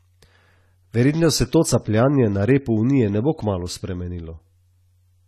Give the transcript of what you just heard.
Verjetno se to capljanje na repu Unije ne bo kmalu spremenilo.